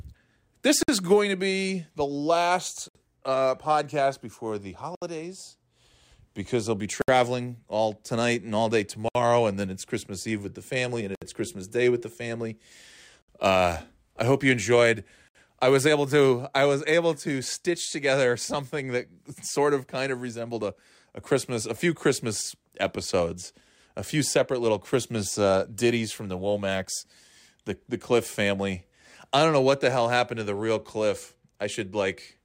this is going to be the last uh, podcast before the holidays because i will be traveling all tonight and all day tomorrow, and then it's Christmas Eve with the family and it's Christmas Day with the family. Uh, I hope you enjoyed. I was able to I was able to stitch together something that sort of kind of resembled a, a Christmas a few Christmas episodes, a few separate little Christmas uh, ditties from the Womacks, the the Cliff family, I don't know what the hell happened to the real Cliff. I should like,